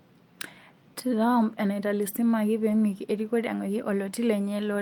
Trump enataelasimaki penguki erikore anguki oloti lenye lo